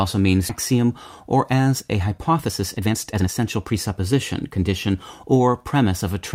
also means axiom or as a hypothesis advanced as an essential presupposition, condition, or premise of a train